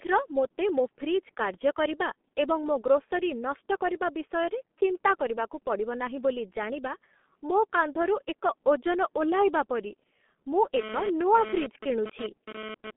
ମୋତେ ମୋ ଫ୍ରିଜ୍ କାର୍ଯ୍ୟ କରିବା ଏବଂ ମୋ ଗ୍ରୋସରୀ ନଷ୍ଟ କରିବା ବିଷୟରେ ଚିନ୍ତା କରିବାକୁ ପଡ଼ିବ ନାହିଁ ବୋଲି ଜାଣିବା ମୋ କାନ୍ଧରୁ ଏକ ଓଜନ ଓହ୍ଲାଇବା ପରି। ମୁଁ ଏକ ନୂଆ ଫ୍ରିଜ୍ କିଣୁଛି।